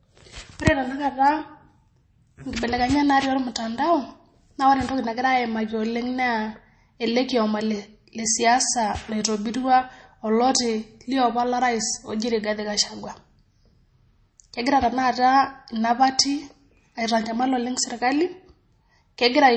Oore tenakata inkebelekenyat natii atua ormutandao, naa oore entoki nagirae aimaki oleng' naa eele kioma le siasa loitobirwa oloti liopa lorais loji Rigathi Gachagua. Kegira tanakata ina party aitanyamal oleng serkali, kegira